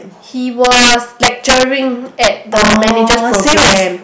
he was lecturing at the managers programme